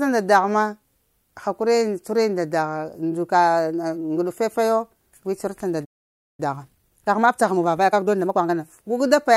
nda dah ma, hakuriye cuhuri nda dagha ndzukaa ŋ ŋguɗufe fayo, gui cuhurata nda dagha kagh ma ab caha muŋ va-vaya kak dozl nda ma kwagh ŋgane gu ka paya